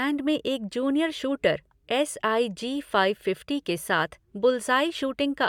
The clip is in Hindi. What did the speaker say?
में एक junior shooter S I G five fifty के साथ बुल्सआई शूटिंग का